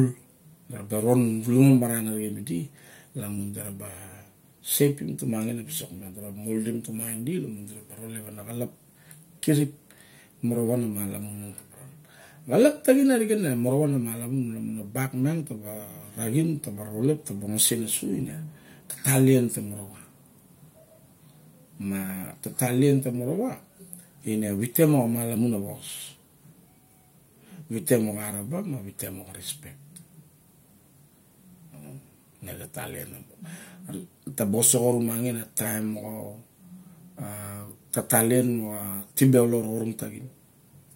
da da ra ba ron lumo maran arixen midi. Lamun da ra ba sekem tamagen a visok miang, da ra ba moldim tumangin idi lamun di ra ba ralep a na xalap kirip e morowa na malamun, xalap taxin arixen e morawa ba malamun la mun a bak miang ta ba arixin me ta ba ralep, ne ta ba oxusenosu a tata lien te morowa, ma tatalien te morowa, ine a wite moxa malamun a vos. vite moxa araba ma moxa rispec. Ine a talien. Ne ta ba osoxa aramaxun a taim moxa a tatalien moxa tibe. alot a orong taxin,